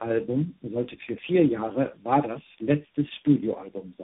Album sollte für vier Jahre Waders letztes Studioalbum